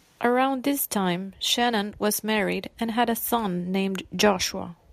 Around this time, Shannon was married and had a son named Joshua.